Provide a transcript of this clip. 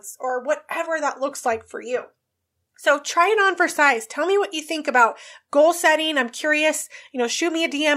or whatever that looks like for you. So try it on for size. Tell me what you think about goal setting. I'm curious. You know, shoot me a DM